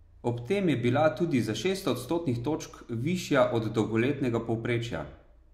Ob tem je bila tudi za šest odstotnih točk višja od dolgoletnega povprečja.